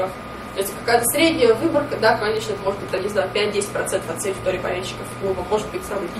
то есть какая-то средняя выборка, да, конечно, это может быть, там, не знаю, 5-10% от всей истории болельщиков клуба, ну, может быть, там и